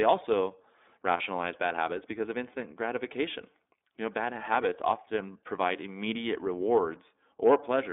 also rationalize bad habits because of instant gratification. You know, bad habits often provide immediate rewards or pleasures,